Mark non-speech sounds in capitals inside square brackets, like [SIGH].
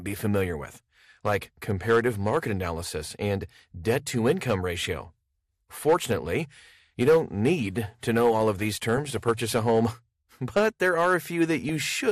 be familiar with like comparative market analysis and debt to income ratio. Fortunately, you don't need to know all of these terms to purchase a home, [LAUGHS] but there are a few that you should